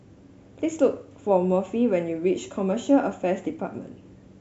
please look for Murphy when you reach Commercial Affairs Department